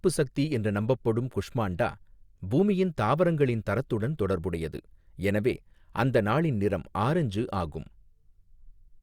சக்தி என்று நம்பப்படும் குஷ்மாண்டா பூமியின் தாவரங்களின் தரத்துடன் தொடர்புடையது, எனவே, அந்த நாளின் நிறம் ஆரஞ்சு ஆகும்.